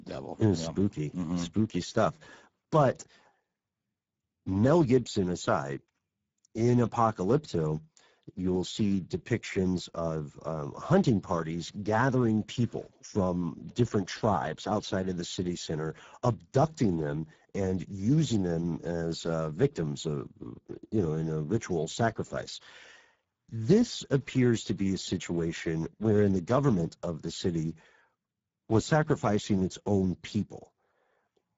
devil. yeah. spooky, mm-hmm. spooky stuff. But Mel Gibson aside, in Apocalypto, you will see depictions of um, hunting parties gathering people from different tribes outside of the city center, abducting them and using them as uh, victims, of, you know, in a ritual sacrifice. This appears to be a situation wherein the government of the city was sacrificing its own people